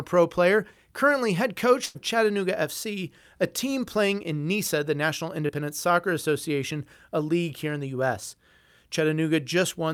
pro player, currently head coach of Chattanooga FC, a team playing in NISA, the National Independent Soccer Association, a league here in the U.S. Chattanooga just won